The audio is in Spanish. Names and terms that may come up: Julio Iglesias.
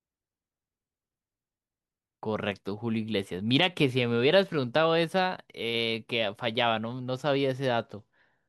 Correcto, Julio Iglesias. Mira que si me hubieras preguntado esa, eh, que fallaba, no, no sabía ese dato.